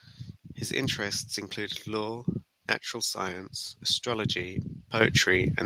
His interests included law, natural science, astrology, poetry and